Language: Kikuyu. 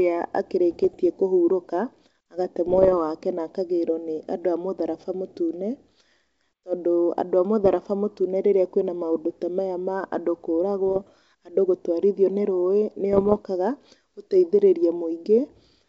ũrĩa ũkĩrĩkitie kũhurũka agate muoyo wake na akagĩrwo nĩ andũ a mũtharaba mũtune. Tondũ andũ a mũtharaba mũtune hĩndĩ ĩrĩa kwĩna maũndũ ta maya ma andũ kũragwo andũ gũtwarithio nĩ rũĩ nĩo mokaga gũteithĩrĩria mũingĩ,